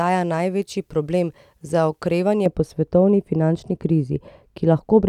največji problem za okrevanje po svetovni finančni krizi, ki lahko